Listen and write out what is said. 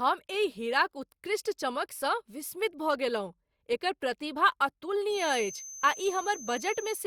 हम एहि हीराक उत्कृष्ट चमकसँ विस्मित भऽ गेलहुँ! एकर प्रतिभा अतुलनीय अछि, आ ई हमर बजटमे